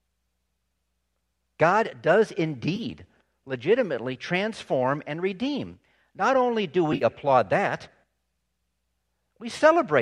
God does indeed legitimately transform and redeem. Not only do we applaud that, we celebrate